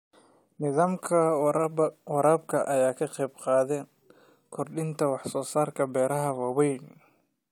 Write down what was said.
Nidaamka waraabka ayaa ka qaybqaata kordhinta wax-soo-saarka beeraha waaweyn.